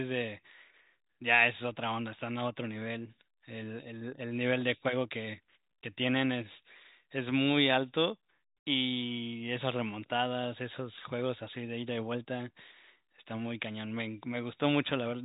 de ya es otra onda, están a otro nivel. El, el, el nivel de juego que, que tienen es, es muy alto y esas remontadas, esos juegos así de ida y vuelta, está muy cañón. Me, me gustó mucho la verdad.